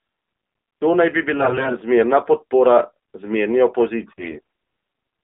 To naj bi bila le zmerna podpora zmerni opoziciji.